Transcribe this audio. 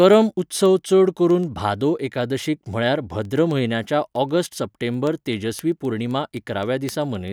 करम उत्सव चड करून भादो एकादशीक म्हळ्यार भद्र म्हयन्याच्या, ऑगस्ट सप्टेंबर, तेजस्वी पूर्णिमा इकराव्या दिसा मनयतात.